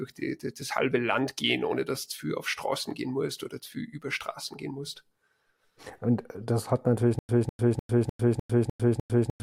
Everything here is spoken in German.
durch die, die, das halbe Land gehen, ohne dass du viel auf Straßen gehen musst oder zu viel über Straßen gehen musst. Und das hat natürlich